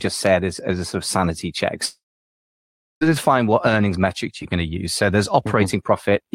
just said as, as a sort of sanity check. to define what earnings metrics you're going to use. So there's mm-hmm. operating mm-hmm. profit,